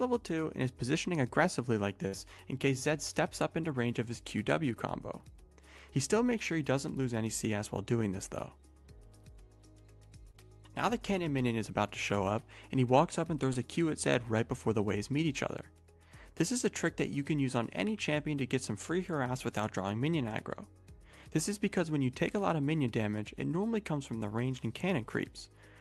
level 2 and is positioning aggressively like this in case Zed steps up into range of his QW combo. He still makes sure he doesn't lose any CS while doing this though. Now the cannon minion is about to show up, and he walks up and throws a Q at Zed right before the waves meet each other. This is a trick that you can use on any champion to get some free harass without drawing minion aggro. This is because when you take a lot of minion damage, it normally comes from the ranged and cannon creeps,